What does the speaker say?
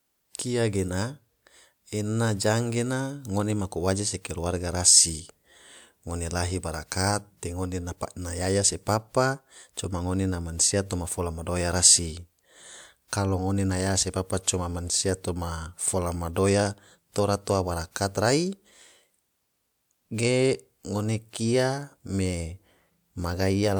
Kia gena ena jang gena ngone maku waje se keluarga rasi, ngone lahi barakat te ngone na yaya se papa coma ngone na mansia toma fola madoya rasi, kalo ngone na yaya se papa coma mansia toma fola madoya tora toa barakat rai ge ngone kia me magai iya